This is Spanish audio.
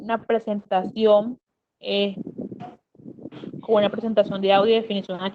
una presentación, eh, con una presentación de audio y definición